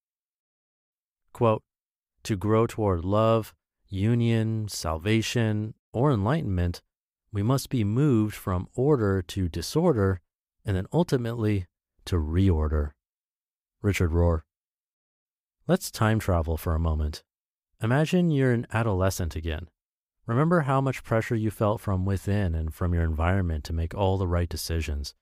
Quote, to grow toward love, union, salvation, or enlightenment, we must be moved from order to disorder and then ultimately to reorder. Richard Rohr. Let's time travel for a moment. Imagine you're an adolescent again. Remember how much pressure you felt from within and from your environment to make all the right decisions,